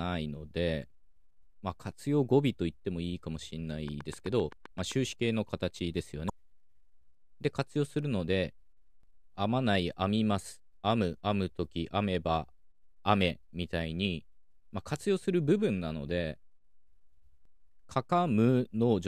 ないので、まあ、活用語尾と言ってもいいかもしれないですけど、まあ、終止形の形ですよで、活用するので、編まない、編みます、編む、編むとき、編めば、編め、みたいに、まあ、活用する部分なので、かかむの助